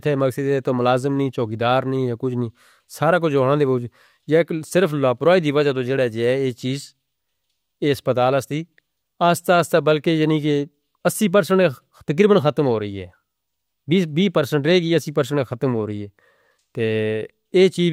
تھہیں مقصد ہے، کوئی ملازم نہیں، چوکیدار نہیں، کچھ نہیں، سارا کچھ ہونے دے باوجود ہی۔ یہ ایک صرف لپروہی دی وجہ توں جڑے جے، یہ چیز اسپتال استی آستا آستا بلکہ یعنی کہ اسی پرسنٹ تقریبا ختم ہو رہی ہے، بیس پرسنٹ رہ گی اسی پرسنٹ ختم ہو رہی ہے۔ یہ چیز